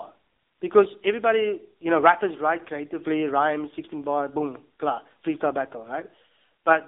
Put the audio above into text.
because everybody, you know, rappers write creatively, rhyme, 16 bar, boom, clap, freestyle battle, right? But